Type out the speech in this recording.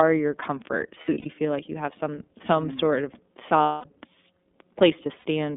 your comfort so that you feel like you have some some mm. sort of solid place to stand